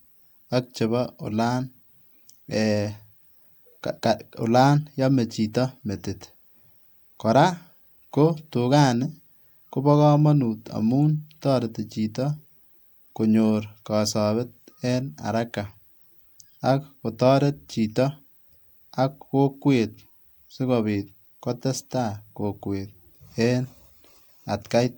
ak chebo olan eeh olan omee chito metit, kora ko tukani kobokomonut amun toreti chito konyor kosobet en haraka akotoret chito ak kokwet sikopit kotestaa kokwet en atkai